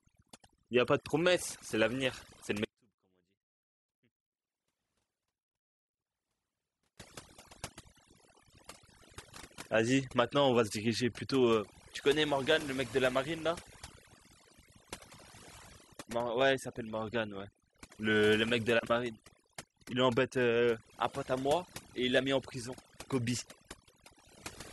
il n'y a pas de promesse, c'est l'avenir. C'est le Vas-y, maintenant on va se diriger plutôt. euh, Tu connais Morgan, le mec de la marine là? Mor- ouais, il s'appelle Morgan, ouais. Le, le mec de la marine. Il embête euh, un pote à moi et il l'a mis en prison. Kobe.